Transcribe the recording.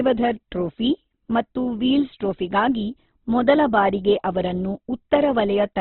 Deodhar trophy ಮತ್ತು Wills ಟ್ರೋಫಿಗಾಗಿ ಮೊದಲ ಬಾರಿಗೆ ಅವರನ್ನು ಉತ್ತರ ವಲಯ